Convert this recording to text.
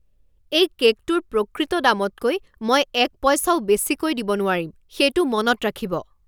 এই কে'কটোৰ প্ৰকৃত দামতকৈ মই এক পইচাও বেছিকৈ দিব নোৱাৰিম! সেইটো মনত ৰাখিব!